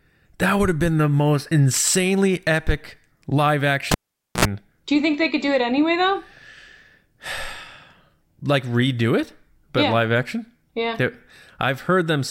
that would have been the most insanely epic live action scene. Do you think they could do it anyway though? like redo it, but yeah. live action? Yeah. They, I've heard them